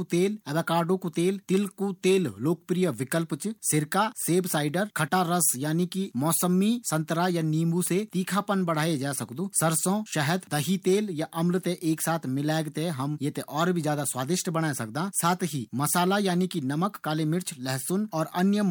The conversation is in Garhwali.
कू तेल, अवाकाडो कू तेल, तिल कू तेल लोकप्रिय विकल्प च। सिरका, सेब साइडरस, खट्टापानी यानि कि मौसमी, संतरा, नीम्बू से तीखापन बढ़ाये जै सकदु। सरसों, शहद, दही, तेल या अम्ल थें एक साथ मिले थें हम ये थें और भी ज्यादा स्वादिष्ट बणे सकदा। साथ ही मसाला यानि कि नमक, काली मिर्च, लहसुन और अन्य